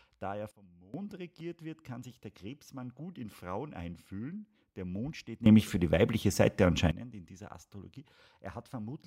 Da er vom Mond regiert wird, kann sich der Krebsmann gut in Frauen einfühlen. Der Mond steht nämlich für die weibliche Seite anscheinend in dieser Astrologie. Er hat vermutlich